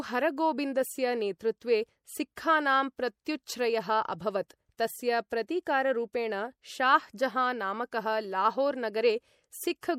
हरगोबिन्दस्य नेतृत्वे सिक्खानां प्रत्युछ्रयः अभवत् तस्य प्रतीकाररूपेण शाह् जहाँ नामकः लाहोर् नगरे सिक्ख